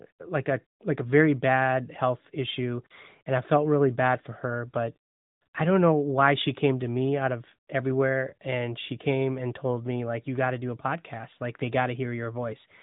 like a like a very bad health issue and I felt really bad for her but I don't know why she came to me out of everywhere and she came and told me like you got to do a podcast like they got to hear your voice.